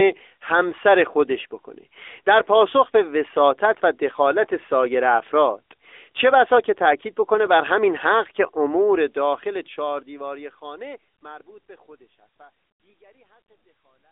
همسر خودش بکنه در پاسخ به وساطت و دخالت سایر افراد چه بسا که تاکید بکنه بر همین حق که امور داخل چهار دیواری خانه مربوط به خودش است و دیگری حق دخالت